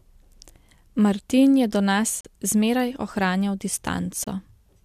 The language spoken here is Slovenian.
Martin je do nas zmeraj ohranjal distanco.